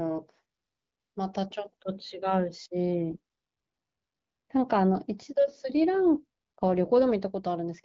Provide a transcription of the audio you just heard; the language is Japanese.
もまたちょっと違うし、なんかあの、一度スリランカを旅行でも行ったことあるんです